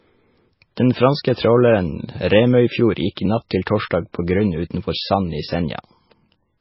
Den franske tråleren «Remøyfjord» gikk natt til torsdag på grunn utenfor Sand i Senja.